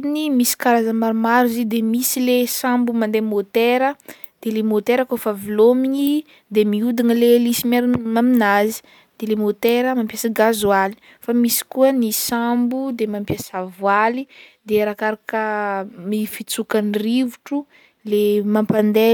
ediny misy karazagny maromaro izy de misy le sambo mande motera, de le motera kaofa velomigny de mihodina le helice miaram- amin'azy de le motera mampiasa gazoaly, fa misy koa ny sambo de mampiasa voaly de arakaraka ny fitsokan'ny rivotro le mampandeha